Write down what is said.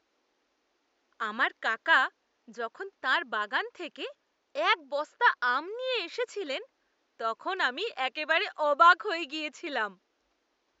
আমার কাকা যখন তাঁর বাগান থেকে এক বস্তা আম নিয়ে এসেছিলেন, তখন আমি একেবারে অবাক হয়ে গিয়েছিলাম।